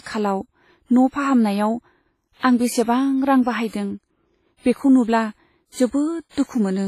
आथिखालाव न' फाहामनायाव आं बेसेबां रां बाहायदों, बेखौ नुब्ला जोबोद दुखु मोनो।